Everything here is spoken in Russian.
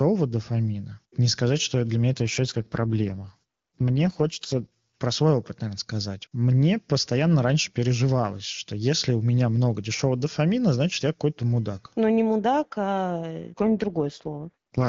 дешевого дофамина. Не сказать, что для меня это ощущается как проблема. Мне хочется про свой опыт, наверное, сказать. Мне постоянно раньше переживалось, что если у меня много дешевого дофамина, значит, я какой-то мудак. Но не мудак, а какое-нибудь другое слово. Ладно,